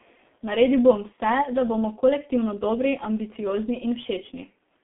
Naredil bom vse, da bomo kolektivno dobri, ambiciozni in všečni.